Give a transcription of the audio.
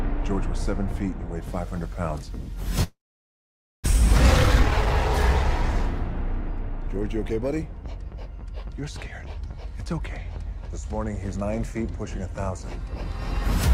George was seven feet and he weighed 500 pounds. George, you okay, buddy? You're scared. It's okay. This morning, he's nine feet, pushing a thousand.